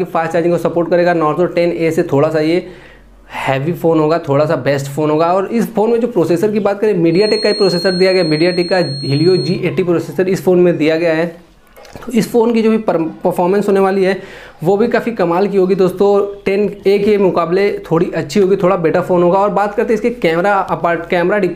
की fast charging को support करेगा नॉर्थो तो टेन ए से थोड़ा सा ये हैवी फ़ोन होगा थोड़ा सा बेस्ट फ़ोन होगा और इस फ़ोन में जो प्रोसेसर की बात करें मीडिया टेक का ही प्रोसेसर दिया गया मीडिया टेक का हिलियो जी प्रोसेसर इस फ़ोन में दिया गया है तो इस फ़ोन की जो भी परफॉर्मेंस होने वाली है वो भी काफ़ी कमाल की होगी दोस्तों टेन ए के मुकाबले थोड़ी अच्छी होगी थोड़ा बेटर फ़ोन होगा और बात करते हैं इसके कैमरा अपार्ट कैमरा